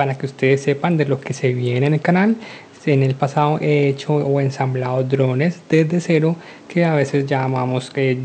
para que ustedes sepan de lo que se viene en el canal. En el pasado he hecho o ensamblado drones desde cero que a veces llamamos eh,